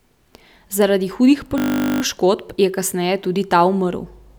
Zaradi hudih poškodb je kasneje tudi ta umrl.